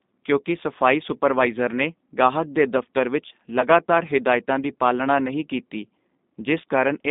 ਕਿਉਂਕਿ ਸਫਾਈ ਸੁਪਰਵਾਈਜ਼ਰ ਨੇ ਗਾਹਕ ਦੇ ਦਫਤਰ ਵਿਚ ਲਗਾਤਾਰ ਹਦਾਇਤਾਂ ਦੀ ਪਾਲਣਾ ਨਹੀਂ ਕੀਤੀ ਜਿਸ ਕਾਰਨ ਇਹ